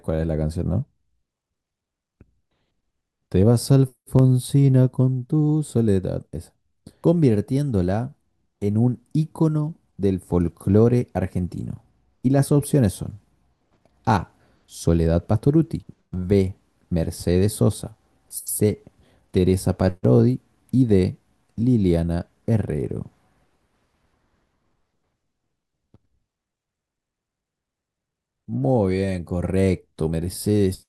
cuál es la canción, ¿no? Te vas Alfonsina con tu soledad, esa, convirtiéndola en un ícono del folclore argentino. Y las opciones son A. Soledad Pastorutti, B. Mercedes Sosa, C. Teresa Parodi y D. Liliana Herrero. Muy bien, correcto. Mercedes